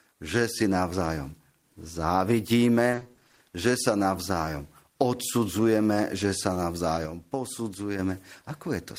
že si navzájom závidíme, že sa navzájom odsudzujeme, že sa navzájom posudzujeme. Ako je to